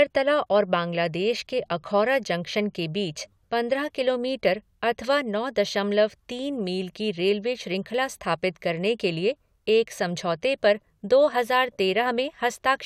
अगरतला और बांग्लादेश के अखौरा जंक्शन के बीच पंद्रह किलोमीटर अथवा नौ दशमलव तीन मील की रेलवे शृंखला स्थापित करने के लिए एक समझौते पर दो हज़ार तेरह में हस्ताक्षर